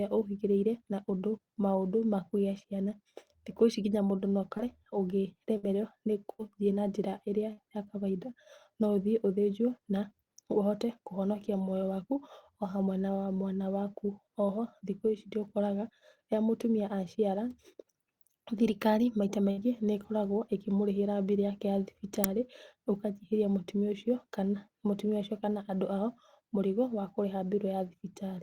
ũhĩgĩrĩire na ũndũ, maũndũ ma kũgia ciana. Thiku ici nginya mũndũ noakore ũngĩremererwo nĩkũthiĩ na njĩra ĩrĩa ya kawaida noũthiĩ ũthĩnjwo na ũhote kũhonokia muoyo waku ohamwe nawa mwana waku. Oho thikũ ici tiũkoraga rĩrĩa mũtumia aciara thirikari maita maingĩ nĩkoragwo ĩkĩmũrĩhĩra bill yake ya thibitarĩ, ũkanyihĩria mũtumia ũcio kana, mũtumia ũcio kana andũ ao mũrigo wa kũrĩha bill ya thibitarĩ.